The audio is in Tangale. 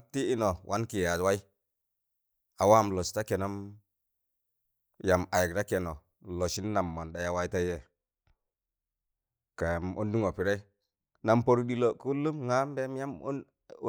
tịị nọ wan kị yazị wẹị a waan n los ta kẹnọm yam a yụk da kẹnọ n lọsịn nam mọn ɗa ya waịtẹịjẹ ka yam ọndụngọ pudẹị nan pọdụk ɗịlọ kullum ngaa npẹẹm yam ọn